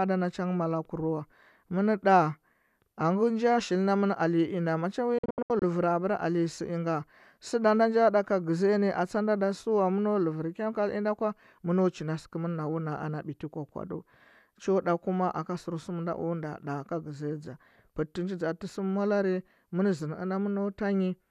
inge na cha nge malakur wa men ɗ a nge nja shili na men aley inda ma cha enu levera bera se inga se da nda nja ɗaka gȝiya ne atsa nda sɚuwa lever chemical inda kwa meno chi nda sekemen na biti ana wuna ana biti kukuɗu cho ɗa kuma aka sɚr sum nda o nda iɗa ka gɚȝi dȝa ped te gi dȝa te sem molare ma menu ta nyi